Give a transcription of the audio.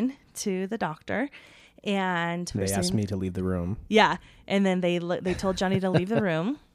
to the doctor and they asked me to leave the room. Yeah. And then they they told Johnny to leave the room.